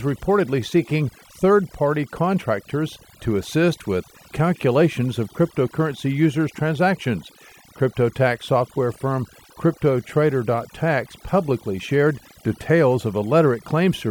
reportedly seeking third party contractors to assist with calculations of cryptocurrency users' transactions. Crypto tax software firm CryptoTrader.tax publicly shared details of a letter it claims to